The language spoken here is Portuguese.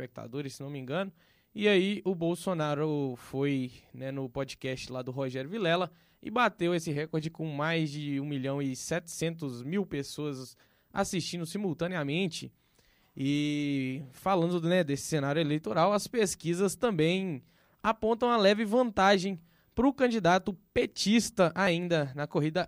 espectadores, se não me engano. E aí o Bolsonaro foi né, no podcast lá do Rogério Vilela e bateu esse recorde com mais de 1 milhão e 700 mil pessoas assistindo simultaneamente. E falando né, desse cenário eleitoral, as pesquisas também apontam uma leve vantagem para o candidato petista ainda na corrida